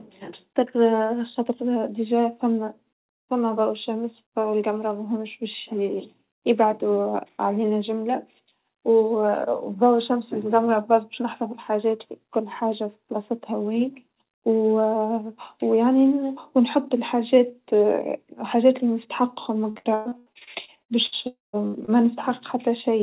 الكهربا ؟بتجمعات أهلية وخروجات هيك أظن ما بعرف.